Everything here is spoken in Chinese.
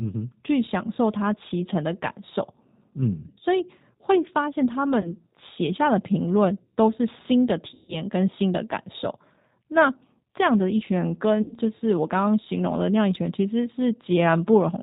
嗯哼，去享受他骑乘的感受，嗯，所以会发现他们写下的评论都是新的体验跟新的感受。那这样的一群人，跟就是我刚刚形容的那样一群，其实是截然不同